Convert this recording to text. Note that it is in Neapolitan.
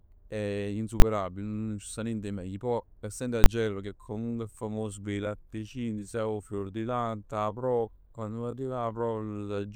e è insuperabile. Nun c' sta niente 'e meglio. Pò essendo 'e Agerola che comunque è famosa p' 'e latticini, p' 'o fiordilatte, 'a provola, quann arriva 'a provola da